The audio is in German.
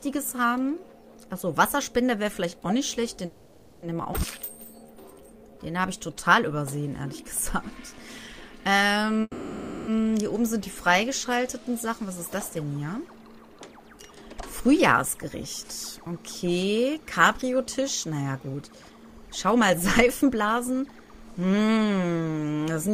Wichtiges haben? Achso, Wasserspender wäre vielleicht auch nicht schlecht, den nehmen wir auch Den habe ich total übersehen, ehrlich gesagt. Ähm, hier oben sind die freigeschalteten Sachen. Was ist das denn hier? Frühjahrsgericht. Okay. Cabrio-Tisch. Naja, gut. Schau mal, Seifenblasen. Hm, das sind